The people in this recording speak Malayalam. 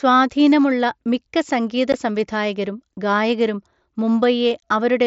സ്വാധീനമുള്ള മിക്ക സംഗീതസംവിധായകരും ഗായകരും മുംബൈയെ അവരുടെ